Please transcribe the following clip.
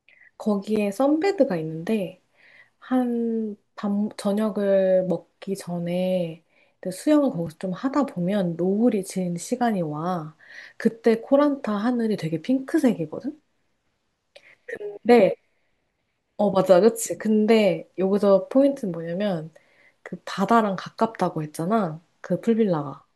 거기에 선베드가 있는데 한 밤, 저녁을 먹기 전에 이제 수영을 거기서 좀 하다 보면 노을이 지는 시간이 와. 그때 코란타 하늘이 되게 핑크색이거든? 근데 어 맞아 그치 근데 여기서 포인트는 뭐냐면 그 바다랑 가깝다고 했잖아 그 풀빌라가